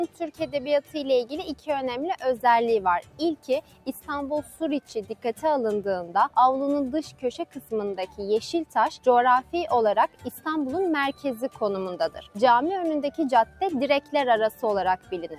Türk Edebiyatı ile ilgili iki önemli özelliği var. İlki İstanbul Suriçi dikkate alındığında avlunun dış köşe kısmındaki yeşil taş coğrafi olarak İstanbul'un merkezi konumundadır. Cami önündeki cadde direkler arası olarak bilinir.